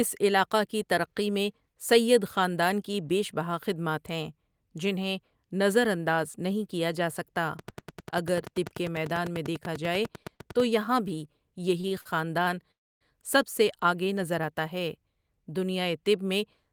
اس علاقہ کی ترقی میں سید خاندان کی بیش بہا خدمات ہیں جنہیں نظرانداز نہیں کیا جا سکتا اگر طب کے میدان میں دیکھا جاۓتویہاں بھی یہی خاندان سب سے آگے نظر آتا ہے دنیائے طب میں